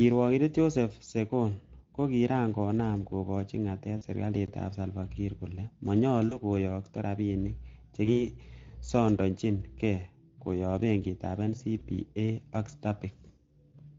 Kiruokindet Josep sergon ko kiran konaam kokochi ngatet serkalitab Salva kiir kole monyolu koyokto rabinik chekisondonyin gee, koyob benkitab NCBA ak Stanbic.